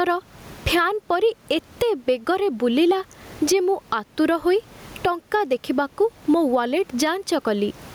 Fan ପରି ଏତେ ବେଗରେ ବୁଲିଲା ଯେ ମୁଁ ଆତୁର ହୋଇ ଟଙ୍କା ଦେଖିବାକୁ ମୋ ୱାଲେଟ୍ ଯାଞ୍ଚ କଲି।